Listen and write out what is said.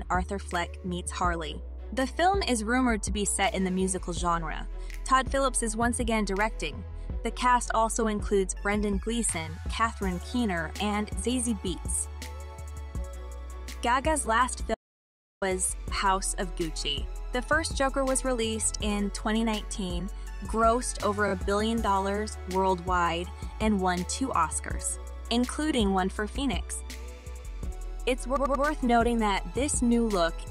Arthur Fleck meets Harley. The film is rumored to be set in the musical genre. Todd Phillips is once again directing. The cast also includes Brendan Gleeson, Catherine Keener, and Zazie Beetz. Gaga's last film was House of Gucci. The first Joker was released in 2019, grossed over a billion dollars worldwide, and won two Oscars including one for Phoenix. It's worth noting that this new look